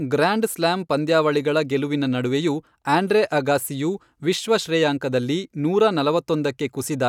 grand slam ಪಂದ್ಯಾವಳಿಗಳ ಗೆಲುವಿನ ನಡುವೆಯೂ ಆಂಡ್ರೆ ಅಗಾಸ್ಸಿಯು ವಿಶ್ವ ಶ್ರೇಯಾಂಕದಲ್ಲಿ ನೂರಾ ನಲವತ್ತೊಂದಕ್ಕೆ ಕುಸಿದಾಗ,